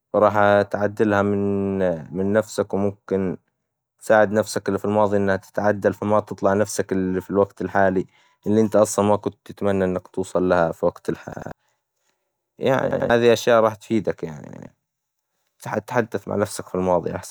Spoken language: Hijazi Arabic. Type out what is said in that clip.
راح تعدل من نفسك وممكن تساعد نفسك إللي في الماظي انها تتعدل، فما تطلع نفسك إللي في الوقت الحالي، إللي انت أصلاً ما كنت تتمنى انك توصل لها في الوقت الحالي، يعني هذي أشياء راح تفيدك، تتحدث مع نفسك في الماظي، أحسن